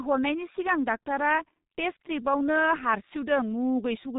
हरनायनि सिगां डाक्टारा टेस्ट स्ट्रिपावनो हारसिउदों मुगै